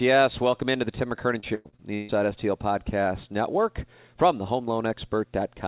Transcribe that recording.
yes. Welcome into the Tim McKernan Show, the Inside STL Podcast Network from the HomeLoanExpert.com